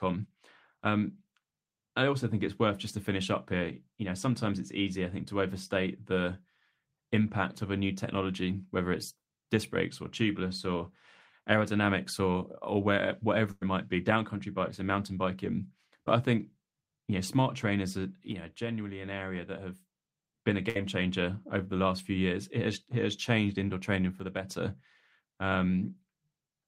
Um, I also think it's worth just to finish up here. You know, sometimes it's easy, I think, to overstate the impact of a new technology, whether it's disc brakes or tubeless or aerodynamics or or where whatever it might be, downcountry bikes and mountain biking. But I think you know smart train is a, you know genuinely an area that have been a game changer over the last few years. It has it has changed indoor training for the better. Um,